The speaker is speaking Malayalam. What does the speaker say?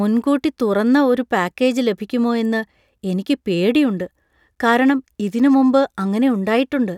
മുൻകൂട്ടി തുറന്ന ഒരു പാക്കേജ് ലഭിക്കുമോ എന്ന് എനിക്ക് പേടിയുണ്ട് , കാരണം ഇതിനു മുമ്പ് അങ്ങനെ ഉണ്ടായിട്ടുണ്ട് .